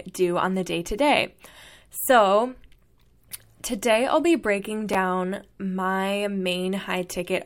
do on the day to day. So, today I'll be breaking down my main high ticket